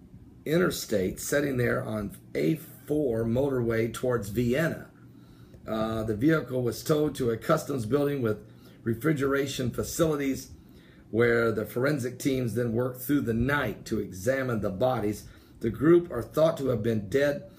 interstate, sitting there on A4 motorway towards Vienna. Uh, the vehicle was towed to a customs building with refrigeration facilities, where the forensic teams then worked through the night to examine the bodies. The group are thought to have been dead